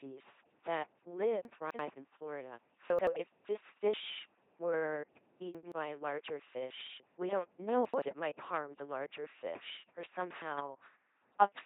species that live and thrive in Florida. So if this fish were eaten by larger fish, we don't know if it might harm the larger fish or somehow upset